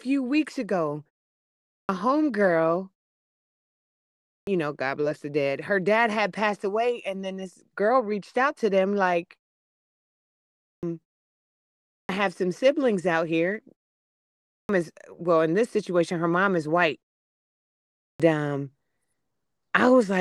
few weeks ago homegirl, you know, God bless the dead, her dad had passed away. And then this girl reached out to them, like, um, I have some siblings out here. is, well, in this situation, her mom is white. um, I was like,